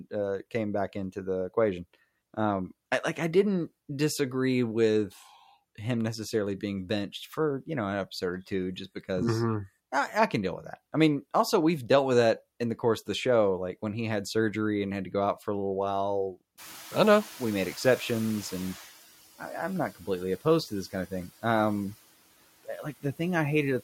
uh, came back into the equation. Um, I, like I didn't disagree with him necessarily being benched for you know an episode or two just because. Mm-hmm I, I can deal with that. I mean, also we've dealt with that in the course of the show, like when he had surgery and had to go out for a little while. I know we made exceptions, and I, am not completely opposed to this kind of thing. Um, th- like the thing I hated at